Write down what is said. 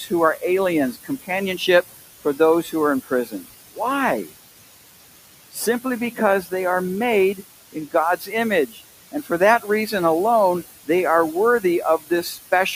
who are aliens, companionship for those who are imprisoned. Why? Simply because they are made in God's image. And for that reason alone, they are worthy of this special